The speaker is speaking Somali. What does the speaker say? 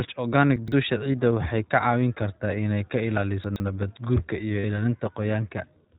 mulch organic dusha ciidda waxay kaa caawin kartaa inay ka ilaaliso nabaad-guurka iyo ilaalinta qoyaanka.